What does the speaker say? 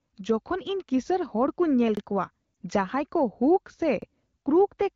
ᱡᱚᱠᱷᱚᱱ ᱤᱧ ᱠᱤᱥᱟᱹᱬ ᱦᱚᱲ ᱠᱚᱧ ᱧᱮᱞ ᱠᱚᱣᱟ ᱡᱟᱦᱟᱸᱭ ᱠᱚ ᱦᱩᱠ ᱥᱮ ᱠᱨᱩᱠ ᱛᱮ